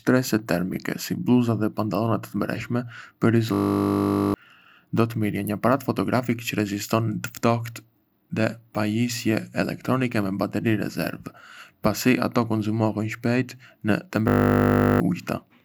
shtresa termike, si bluza dhe pantallona të brendshme, për izolim Do të merrja një aparat fotografik çë reziston në të ftohtë dhe pajisje elektronike me bateri rezervë, pasi ato konsumohen shpejt në ulëta.